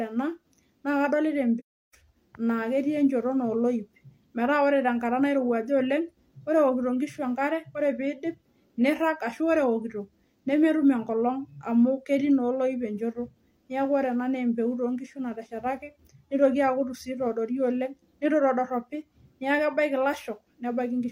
ena naakadolita empeut naa ketii encholto naa oloip. Meaa ore enkata nairowuaj oleng ore ewokito inkishu enkare ore peyie eidup neirang ashu ore ewokito nemetum enkolong amuu ketii naa olip enchoto. Niaku empeut naa onkishu ena anteshetaki neitoki aaku etiu sii eitoodoro oleng neitu sii etodoropi oleng niaku kebaiki ilasho nebaiki inkishu